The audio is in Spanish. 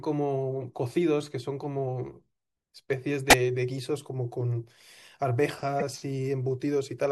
como cocidos, que son como especies de, de guisos, como con arvejas y embutidos y tal.